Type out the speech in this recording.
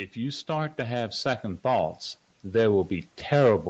If you start to have second thoughts, there will be terrible